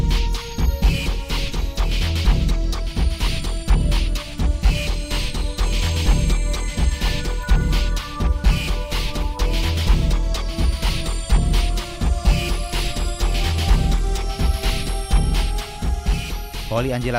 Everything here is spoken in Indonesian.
Holly Angela